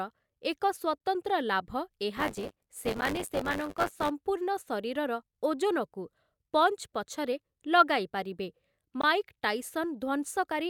ଏକ ସ୍ୱତନ୍ତ୍ର ଲାଭ ଏହା ଯେ ସେମାନେ ସେମାନଙ୍କ ସମ୍ପୂର୍ଣ୍ଣ ଶରୀରର ଓଜନକୁ ପଞ୍ଚ୍‌ ପଛରେ ଲଗାଇପାରିବେ ମାଇକ ଟାଇସନ୍‌ ଧ୍ୱଂସକାରୀ